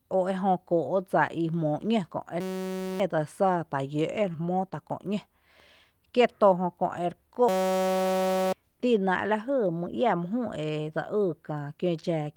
o ejö kóo’ dsa i jmóo ‘ñǿ kö’ e dse sáa tá’ yǿǿ’ ere jmóot’a’ köö ‘ñǿ, kie’ tojö Kö ekoo’ráa’ etínaa’ lajy mýyý iⱥ mýjü edse yý kää kiǿ dxaa